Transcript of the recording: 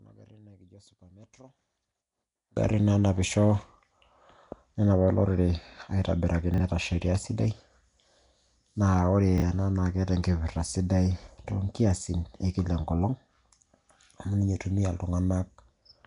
ingarrin naanapisho nenap olorere aitobiraki neeta sheria sidai naa ore ena naa keeta enkipirta sidai toonkiasin ekila enkolong amu ninye eitumia iltung'anak